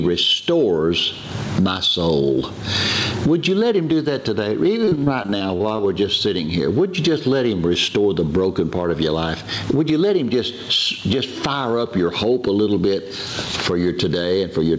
restores my soul. Would you let him do that today? Even right now, while we're just sitting here, would you just let him restore the broken part of your life? Would you let him just just fire up your hope a little bit for your today and for your